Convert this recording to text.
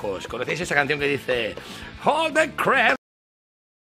¿Conocéis esa canción que dice All the crabs